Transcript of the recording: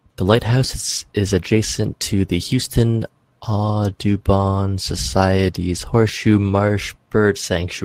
The lighthouse is adjacent to the Houston Audubon Society's Horseshoe Marsh Bird Sanctuary.